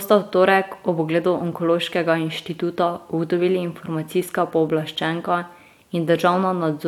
sta v torek ob ogledu Onkološkega inštituta ugotovili informacijska pooblaščenka in državna